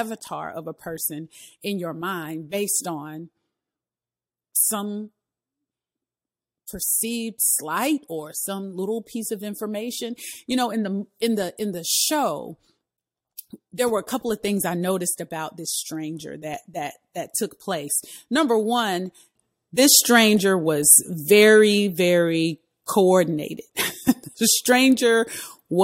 avatar of a person in your mind based on some perceived slight or some little piece of information you know in the in the in the show there were a couple of things i noticed about this stranger that that that took place number 1 this stranger was very very coordinated the stranger